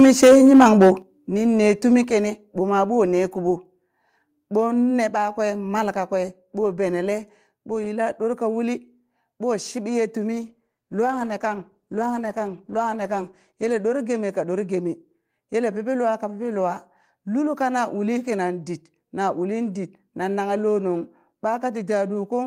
tumi sheye yimamɓo nin ne tumi kini ɓoma ɓo ne kuɓo ɓon ne ɓakwe mal kakwe ɓo benele ɓo yilla ɗorka uli ɓo shiɓi ye tumi luang ne kang luang ne kang luang ne kang yele ɗor geme ka ɗor geme yele piɓi lua ka piɓi lua lul kana uli kinan dit na ulin dit nan nanghe lo nung ɓaka ti daɗu kung